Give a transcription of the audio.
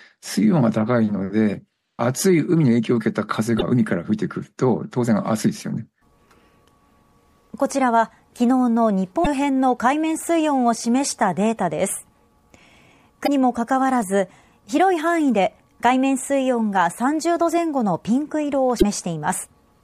水温が高いので、暑い海に影響を受けた風海から吹いてくると、当然暑いですよね。こちらは昨日の日本辺の海面水温を示したデータです。にもかかわらず、広い範囲で海面水温が30度前後のピンク色を示しています。